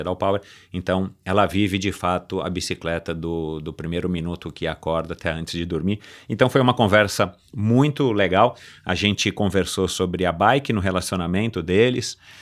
Pedal Power, então ela vive de fato a bicicleta do, do primeiro minuto que acorda até antes de dormir. Então foi uma conversa muito legal, a gente conversou sobre a bike no relacionamento deles,